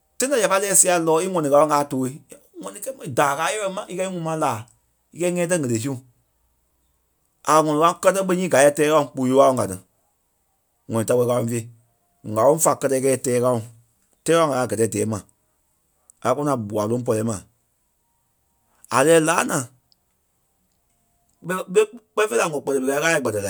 Tãi ta ya pai lɛ́ɛ sia lɔɔ̂i í ŋɔni ŋ̀áŋ káa tooi. ŋɔni kɛ mo daai káa area ŋí ma íkɛ í ŋuŋ maa laa íkɛ íŋɛi tɛ̀ ɣele su. A ŋɔni ŋa kɛ́tɛ ɓe í gaa yɛ tɛ́ɛ ŋáloŋ kpuu ŋáloŋ ka ti. ŋɔni ta kpɛli ŋáloŋ fe. ŋ̀áloŋ fa kɛtɛ e kɛɛ yɛ tɛ́ɛ ŋáloŋ. Tɛ́ɛ ŋáloŋ a kɛ̀ a gɛtɛ dɛɛ ma. A kɛ̀ nɔ a gbua loŋ pɔlɛɛ ma. A lɛ́ɛ laa naa ɓɛ kpi- kpɛɛ fêi wɔ̀ kpɛtɛ pere Ɣâla e kpɛtɛ la